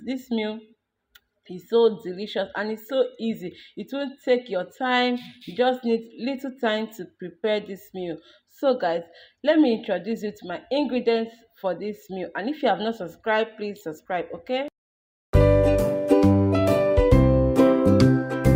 This meal it's so delicious and it's so easy it won't take your time you just need little time to prepare this meal so guys let me introduce you to my ingredients for this meal and if you have not subscribed please subscribe okay